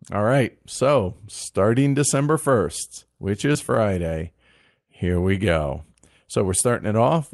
All right. So, starting December 1st, which is Friday, here we go. So, we're starting it off